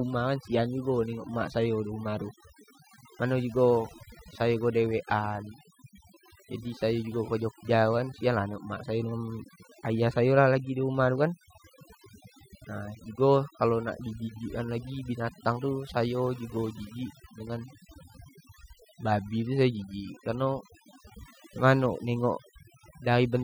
rumah kan, sian jugo nengok mak sayo di rumah tu mano jugo sayo ko dewek aa, sayo jugo ke jogja yu kan sian lah nengok mak sayo ayah sayo lah lagi di umah itu kan, nah jugo kalau nak di jijik an lagi binatang tu sayo jugo jijik dengan babi, babi tu sayo jijik kareno nengok-nengok dari